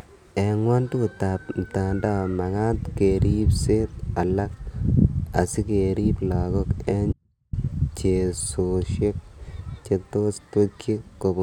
Eng' ng'wantut ap mtandao magaat kariibseet alak asigeriib lagook eng' cheesosiek chetos twekchi kobun